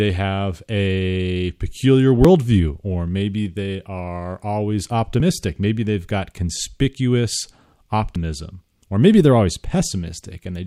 they have a peculiar worldview, or maybe they are always optimistic. Maybe they've got conspicuous optimism, or maybe they're always pessimistic and they